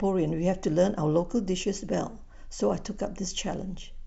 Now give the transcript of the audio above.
we have to learn our local dishes well so I took up this challenge